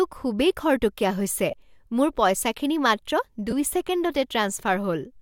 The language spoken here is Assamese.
খুবেই খৰতকীয়া হৈছে। মোৰ পইচাখিনি মাত্ৰ দুই ছেকেণ্ডতে ট্ৰেন্সফাৰ হ'ল।